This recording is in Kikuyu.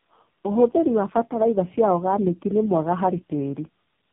ũhũthĩri wa bataraitha cia organĩki nĩ wega harĩ tĩri.